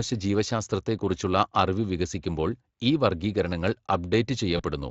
ജീവശാസ്ത്രത്തെക്കുറിച്ചുള്ള അറിവ് വികസിക്കുമ്പോൾ, ഈ വർഗ്ഗീകരണങ്ങൾ അപ്ഡേറ്റ് ചെയ്യപ്പെടുന്നു.